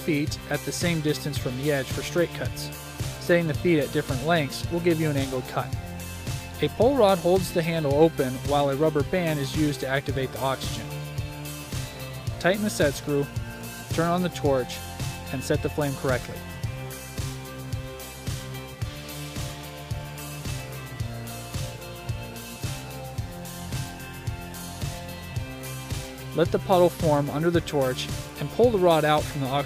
feet at the same distance from the edge for straight cuts. Setting the feet at different lengths will give you an angled cut. A pole rod holds the handle open while a rubber band is used to activate the oxygen. Tighten the set screw turn on the torch, and set the flame correctly. Let the puddle form under the torch and pull the rod out from the